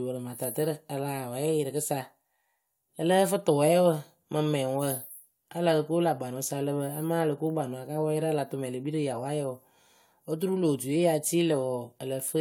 juupǝrɩmatatǝrǝ a lah wɛɛ yɨ rɨkɨsa ǝ lǝ́ǝ fɨ tʊwɛɛwǝ mɨ; mɛŋwǝ kǝ o lo ko lä kpanɨwǝ sa ǝ lǝ pǝ amaa o lo ko kpanɨwǝ a ka wɛɛ rɨ a la tʊʊ mɛŋwǝ e le kpii rɨ yawayǝ wǝǝ oturu lö otuyǝ we ya cɩɩ lǝ̈ ǝ lǝ fɨ